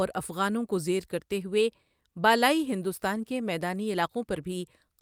اور افغانوں کو زیر کرتے ہوئے بالائی ہندوستان کے میدانی علاقوں پر بھی